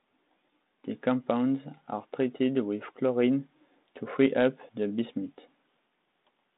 The compounds are treated with chlorine to free up the bismuth.